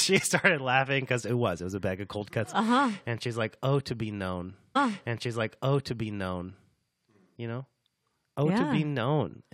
she started laughing because it was it was a bag of cold cuts uh-huh. and she's like oh to be known you know oh yeah. to be known